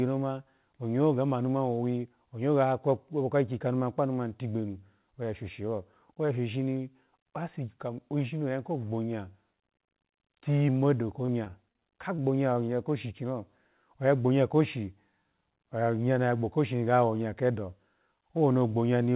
ni yoma, onya wo manu mani wo owiyi, onya wo ga kwabwa ka ayiki kanu mani kpa anu mani ya tigbenu oya shoshi lo. Oya shoshi shini oya yimu ko gbo onya, tiyi medo ko onya, ka gbo anya ko oshi kin lo, onya ni oya gbo ko oshi ga wonya kedo. Owoni ogbo onya ni